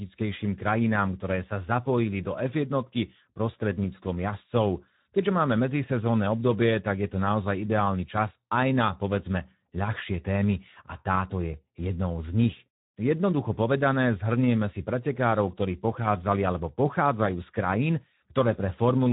krajinám, ktoré sa zapojili do F1 prostredníctvom jazdcov. Keďže máme medzisezónne obdobie, tak je to naozaj ideálny čas aj na, povedzme, ľahšie témy a táto je jednou z nich. Jednoducho povedané, zhrnieme si pretekárov, ktorí pochádzali alebo pochádzajú z krajín, ktoré pre Formulu